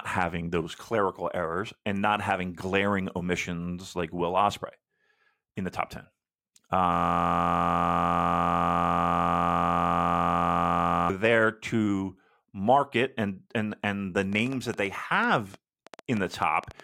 having those clerical errors and not having glaring omissions like Will Ospreay in the top ten. Um, there to market and and and the names that they have in the top